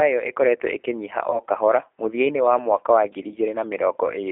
ĩyo ĩkoretwo ĩkĩnyiha kahora mũthia-inĩ wa mwaka wa ngiri igĩrĩ na mĩrongo ĩĩrĩ.